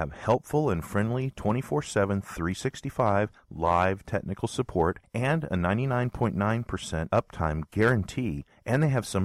have helpful and friendly 24 7, 365 live technical support and a 99.9% uptime guarantee, and they have some